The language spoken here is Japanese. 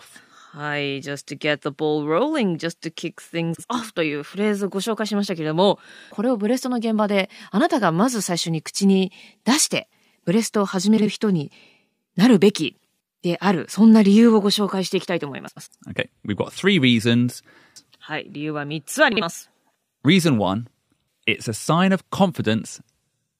off. はい、just to get the ball rolling, just to kick things off というフレーズをご紹介しましたけれども、これをブレストの現場であなたがまず最初に口に出して、ブレストを始める人になるべきである、そんな理由をご紹介していきたいと思います。o k we've got three reasons. はい、理由は3つあります。Reason one, it's a sign of confidence